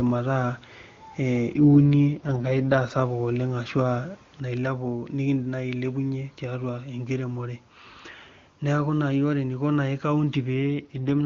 enaduo daa sapuk oleng ashu nikidim ailepunye tiatua enkiremore neaku oee eniko kaunti pidim